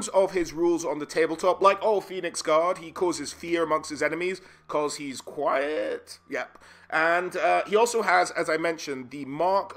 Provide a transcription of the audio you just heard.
of his rules on the tabletop, like all Phoenix Guard, he causes fear amongst his enemies because he's quiet. Yep. And uh, he also has, as I mentioned, the mark